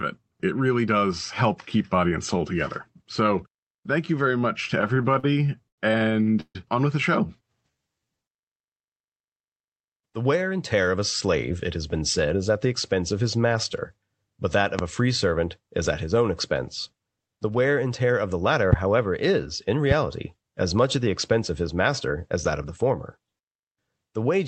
it. It really does help keep body and soul together. So, thank you very much to everybody, and on with the show. The wear and tear of a slave, it has been said, is at the expense of his master but that of a free servant is at his own expense. The wear and tear of the latter, however, is, in reality, as much at the expense of his master as that of the former. The wages